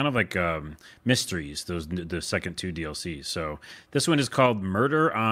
of like um, mysteries. Those the second two DLCs. So this one is called Murder